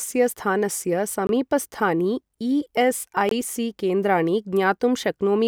स्थानस्य समीपस्थानि E S I C केन्द्राणि ज्ञातुं शक्नोमि